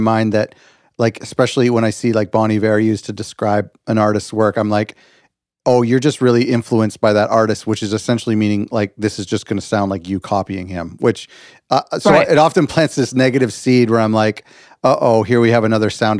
mind that like especially when I see like Bon Iver used to describe an artist's work, I'm like, oh, you're just really influenced by that artist, which is essentially meaning like this is just going to sound like you copying him. Which uh, uh, so right. it often plants this negative seed where I'm like, uh oh, here we have another sound